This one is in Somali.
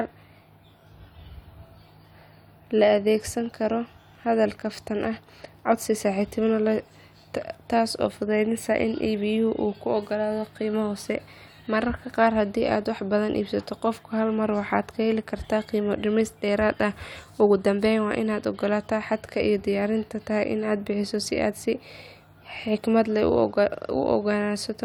la adeegsan karo hadal kaftan ah ama codsi si saaxiibtinimo leh ah taasoo fududeysa in iibiyuhu kuu oggolaado qiimo hoose. Mararka qaar haddii aad wax badan ka iibsato qofka hal mar, waxaad heli kartaa qiimo dhimis dheeraad ah. Ugu dambeyn waa in aad ogaataa xadka aad diyaar u tahay in aad bixiso si aad si xikmad leh u go'aansato